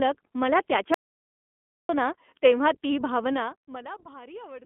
मला त्याच्या ना, तेव्हा ती भावना मला भारी